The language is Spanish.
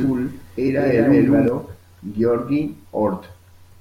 era el húngaro György Orth.